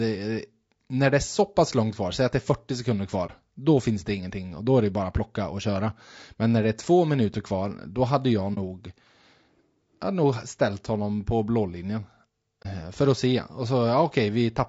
det, när det är så pass långt kvar, säg att det är 40 sekunder kvar, då finns det ingenting och då är det bara att plocka och köra. Men när det är två minuter kvar, då hade jag nog, jag hade nog ställt honom på blålinjen. Eh, för att se. Och så, ja, okej, vi tappar